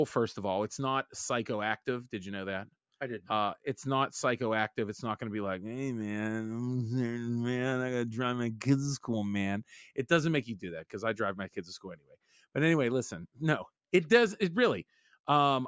first of all. It's not psychoactive. Did you know that? I did. Uh, it's not psychoactive. It's not going to be like, hey man, man, I got to drive my kids to school, man. It doesn't make you do that because I drive my kids to school anyway. But anyway, listen, no, it does. It really. Um,